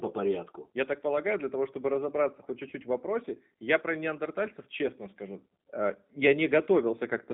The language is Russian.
по порядку. Я так полагаю, для того, чтобы разобраться хоть чуть-чуть в вопросе, я про неандертальцев честно скажу. Э, я не готовился как-то